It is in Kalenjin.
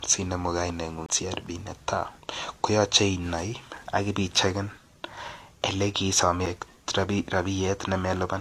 asi inemu kainengung CRB ko netai ko yoche inai ak ibichegen Ole kiisomen rabisiek ne melipan